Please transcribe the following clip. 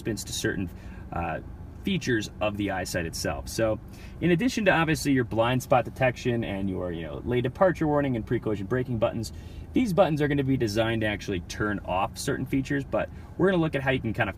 to certain uh, features of the eyesight itself. So in addition to obviously your blind spot detection and your you know lane departure warning and pre-collision braking buttons, these buttons are going to be designed to actually turn off certain features, but we're going to look at how you can kind of